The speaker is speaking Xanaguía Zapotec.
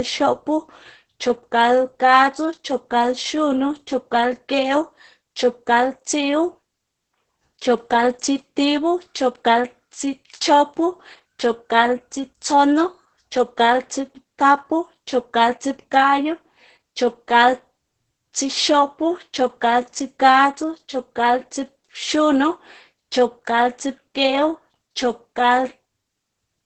chopgalxopu, chopgalgadz, chopgalxunu, chopgalpgeꞌwu, chopgalptsiꞌwu, chopgalptsiꞌptibu, chopgalptsiꞌpchopu, chopgalptsiꞌptsonu, chopgalptsiꞌptapu, chopgalptsiꞌpgaꞌyu, chopgalptsiꞌxopu, chopgalptsiꞌpgadzu, chopgalptsiꞌpxunu, chopgalptsiꞌpgeꞌwu, chopgaltsiꞌ.